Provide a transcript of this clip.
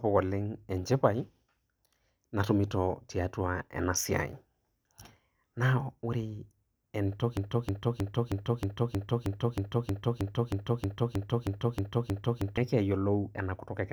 sapuk oleng enchipai natumito tiatua ena siai. naa ore entoki manyaaki ayiolou ena kutuk